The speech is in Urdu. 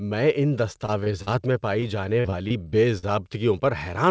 میں ان دستاویزات میں پائی جانے والی بے ضابطگیوں ہر حیران